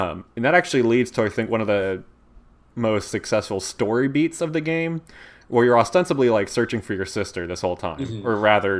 Um, and that actually leads to I think one of the most successful story beats of the game well, you're ostensibly like searching for your sister this whole time, mm-hmm. or rather,